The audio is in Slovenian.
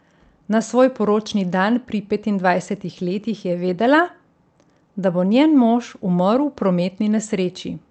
Na svoj poročni dan pri petindvajsetih letih je vedela, da bo njen mož umrl v prometni nesreči.